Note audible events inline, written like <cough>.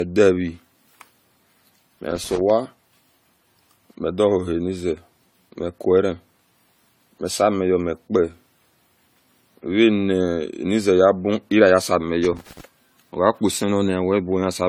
dievie <hesitation> mihisowa midianho-whani ize miku re misami ye mipae <hesitation> vanini-ize uyibu iroayi simiyo ogauku ise nina wino buwe hiye